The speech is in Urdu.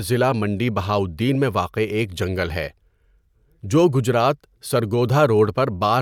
ضلع منڈی بہاؤالدین میں واقع ایک جنگل ہے جو گجرات سرگودھا روڑ پر بار